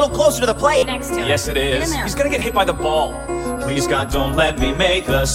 little closer to the plate. Next to him. Yes, it is. He's gonna get hit by the ball. Please, God, don't let me make the